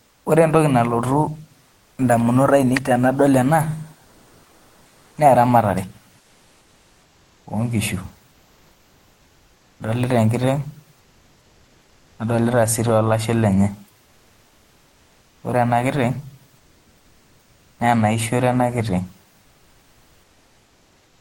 Ore entoki nalotu ndamunot ainei tanadol ena na eramatare onkishu adolta enkiteng nadolta si olashe lenye ore enakiteng na enaishore enakiteng